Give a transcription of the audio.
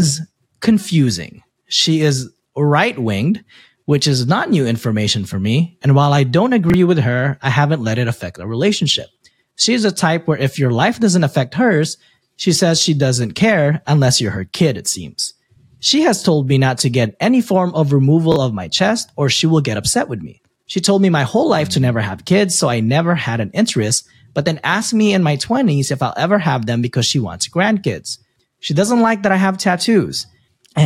confusing. She is right winged, which is not new information for me. And while I don't agree with her, I haven't let it affect our relationship. She's a type where if your life doesn't affect hers, she says she doesn't care unless you're her kid, it seems. She has told me not to get any form of removal of my chest or she will get upset with me. She told me my whole life to mm. never have kids, so I never had an interest, but then asked me in my 20s if I'll ever have them because she wants grandkids. She doesn't like that I have tattoos, and